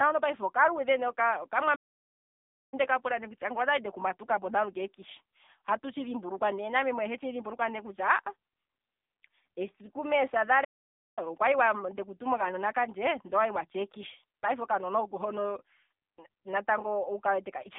hono payife oka luudhe ne okamwameme ohandi ka pula ne kutya ondali ndeku matukapo ngwee ndaluka ekishi, ohatu tshi dhimbulukwa ne, na meme ohetshi dhimbulukwa ne kutya ahah, esiku meesa dha okwali ndeku tuma okanona kandje ndele okwali watsha ekishi, payife okanona oko hono, owuka wete kutya kayishi